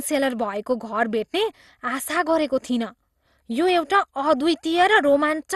seller भएको घर भेट्ने आशा गरेको थिइनँ, यो एउटा अद्वितीय र रोमाञ्चक